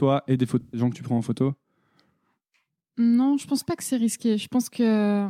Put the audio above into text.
toi et des photos gens que tu prends en photo Non, je pense pas que c'est risqué. Je pense que